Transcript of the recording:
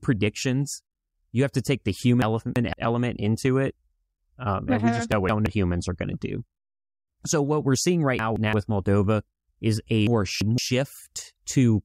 predictions you have to take the human element into it. Um, and we just uh-huh. don't know what humans are going to do. So what we're seeing right now with Moldova is a more shift to